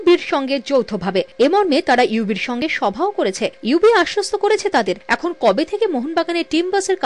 ইউবির সঙ্গে যৌথভাবে এমর্মে তারা ইউবির সঙ্গে সভাও করেছে ইউবি আশ্বস্ত করেছে তাদের এখন কবে থেকে মোহনবাগানে টিম্বাসের